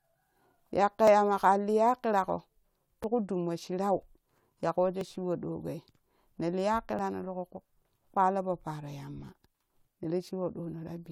ya ke ya kema leya kiraƙo ti kuh dummo ya shirau yake wojo shiwo ɗogei ne liya kirano ti ku kpalopo paro yamma nera shiwo do no tira